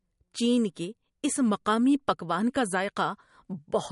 چین کے اس مقامی پکوان کا ذائقہ بہت